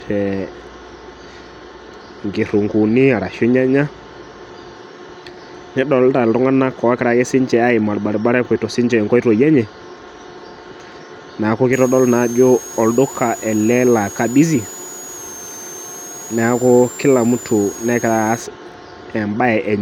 inkirunguuni arashu ilnyanya, nidolta iltunganak ookira ake sinche aiim olbaribara epoito sinche inkoitoi enye, neeku kitodolu naa ajo olduka ele laa ka busy, neeku kila mtu nekira aas embae